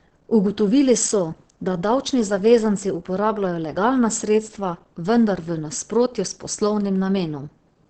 Ugotovili so, da davčni zavezanci uporabljajo legalna sredstva, vendar v nasprotju s poslovnim namenom.